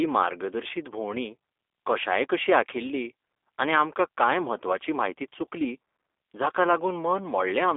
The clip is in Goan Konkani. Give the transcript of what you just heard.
मार्गदर्शीत भोंवडी कशायकशी आंखिल्ली आनी आमकां कांय म्हत्वाची म्हायती चुकली जाका लागून मन मोडलें